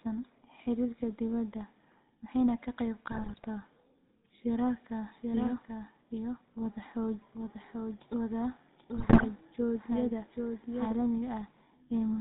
xiriirka dibadda, waxayna ka qeybqaadataa shirarka iyo wadaxaajoodyada caalamiga ah ee